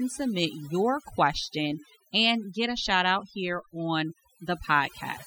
submit your question and get a shout out here on the podcast.